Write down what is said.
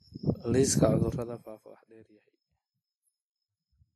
Liiska cudurrada faafa waa dheer yahay.